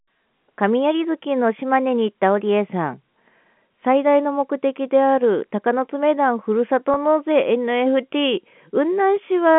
神槍月の島根に行った織江さん。最大の目的である高野爪団ふるさと納税 NFT 雲南市は